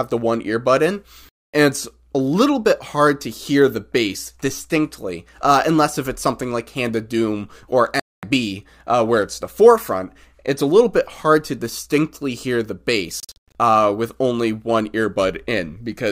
the one earbud in, and it's a little bit hard to hear the bass distinctly, uh, unless if it's something like Hand of Doom or NIB, uh, where it's the forefront. It's a little bit hard to distinctly hear the bass uh, with only one earbud in because